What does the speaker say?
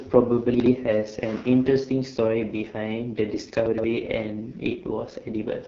probably has an interesting story behind the discovery and it was edible